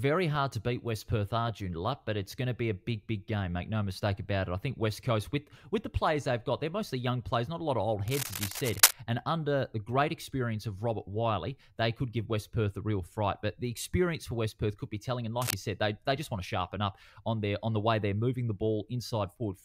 Very hard to beat West Perth are Joondalup, but it's going to be a big, big game. Make no mistake about it. I think West Coast, with with the players they've got, they're mostly young players, not a lot of old heads, as you said. And under the great experience of Robert Wiley, they could give West Perth a real fright. But the experience for West Perth could be telling. And like you said, they, they just want to sharpen up on their on the way they're moving the ball inside forward